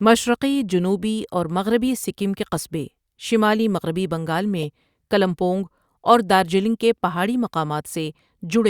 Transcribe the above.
مشرقی، جنوبی اور مغربی سکم کے قصبے شمالی مغربی بنگال میں کلمپونگ اور دارجلنگ کے پہاڑی مقامات سے جڑے